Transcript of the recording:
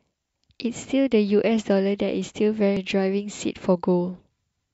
it's still the U S dollar that is still very the driving seat for gold